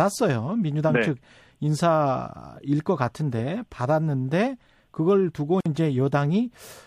받았어요. 민주당 네. 측 인사일 것 같은데 받았는데 그걸 두고 이제 여당이